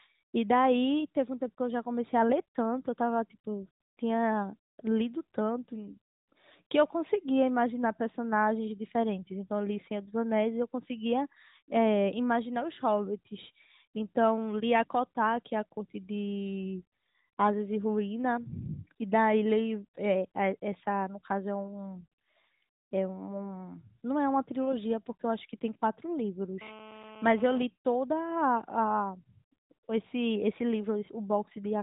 E daí teve um tempo que eu já comecei a ler tanto, eu tava, tipo, tinha lido tanto, que eu conseguia imaginar personagens diferentes. Então, eu li Senhor dos Anéis e eu conseguia eh, imaginar os hobbits. Então, li Akotá, que é a corte de Asas e Ruína, e daí leio eh, a- essa, no caso, é um, é um, não é uma trilogia, porque eu acho que tem quatro livros, mas eu li toda a, esse, esse livro, esse- o boxe de